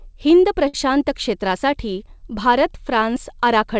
हिंद प्रशांत क्षेत्रासाठी भारत फ्रान्स आराखडा